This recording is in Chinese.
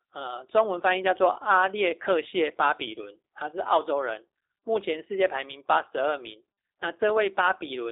呃，中文翻译叫做阿列克谢·巴比伦，他是澳洲人，目前世界排名八十二名。那这位巴比伦